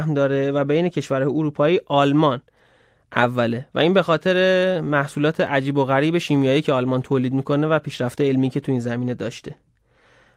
داره و بین کشورهای اروپایی آلمان اوله و این به خاطر محصولات عجیب و غریب شیمیایی که آلمان تولید میکنه و پیشرفت علمی که تو این زمینه داشته.